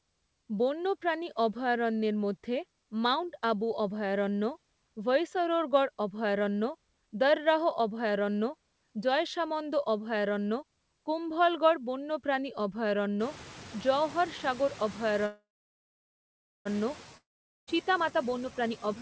বন্যপ্রাণী অভয়ারণ্যের মধ্যে মাউন্ট আবু অভয়ারণ্য, ভৈসরোরগড় অভয়ারণ্য, দর্‌রাহ অভয়ারণ্য, জয়সামন্দ অভয়ারণ্য, কুম্ভলগড় বন্যপ্রাণী অভয়ারণ্য, জওহর সাগর অভয়ারণ্য সীতা মাতা বন্যপ্রাণী